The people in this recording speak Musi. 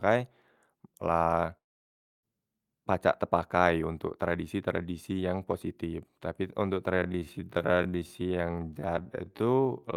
ahai la pacak te pakai untok tradisi- tradisi yang positip, tapi untok tradisi- tradisi yang jat itu